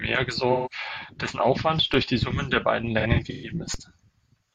Mergesort, dessen Aufwand durch die Summe der beiden Längen gegeben ist.